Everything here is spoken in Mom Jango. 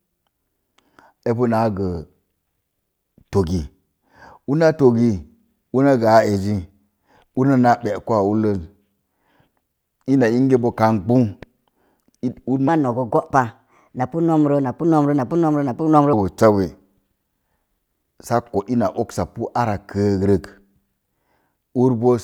A puna gə toggi una toggi una gə a ezi una na gbeku a ullez ina iggə bo kambə ur ma nogə goo pa na pu nomrə na pu nomrə napu nomrə wessa we sakko ina oogsa ara kəəg rə ur ben